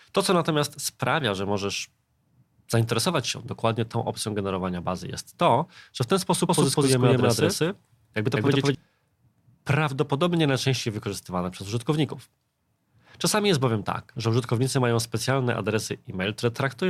To, co natomiast sprawia, że możesz zainteresować się dokładnie tą opcją generowania bazy, jest to, że w ten sposób pozyskujemy adresy, jakby to powiedzieć, prawdopodobnie najczęściej wykorzystywane przez użytkowników. Czasami jest bowiem tak, że użytkownicy mają specjalne adresy e-mail, które traktują